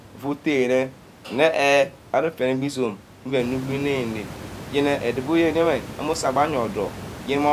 iuu utu ire nne ke animkn mr-erne gear izome mmah uuck meh, yene edubor iye weh amusu gbag ye wor, yene